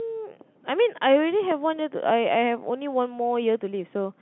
I mean I already have one year to I I have only one more year to live so